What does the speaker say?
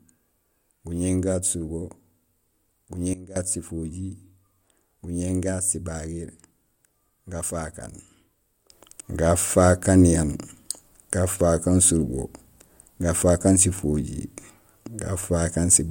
guñéén gaat surubo, guñéén gaat sifojiir, guñéén gaat sibagiir, gafaak aan, gafak aan niyanuur, gafaak aan surubo, gafaak aan sifojiir, gafaak aan